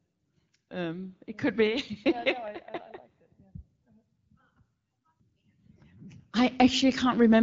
um, it could be. yeah, no, I actually can't remember